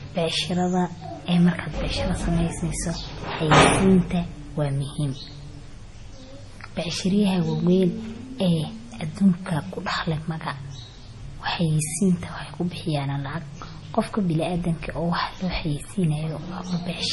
ee markad becsharo sameysaneso ee xayeysinta. Xayeysiinta beecsharada waa hab muhiim u ah ganacsatada si ay dadka ugu soo jiitaan inay iibsadaan alaabaha ama adeegyada ay bixiyaan. Xayeysiintu waxay caawisaa in beecshadu